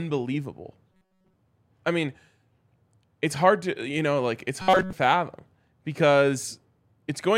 unbelievable. I mean, it's hard to you know like it's hard to fathom because it's going